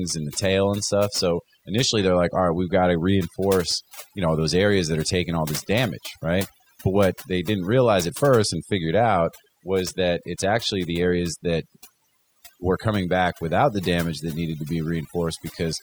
and the tail and stuff. So initially they're like, all right, we've got to reinforce you know those areas that are taking all this damage, right? But what they didn't realize at first and figured out was that it's actually the areas that were coming back without the damage that needed to be reinforced because